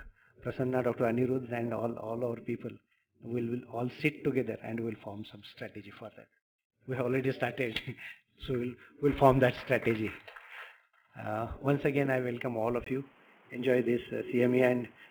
Prasanna, Dr. Anirudh, and all, all our people will, will all sit together and will form some strategy for that. We have already started, so we'll, we'll form that strategy. Uh, once again, I welcome all of you. Enjoy this uh, CME and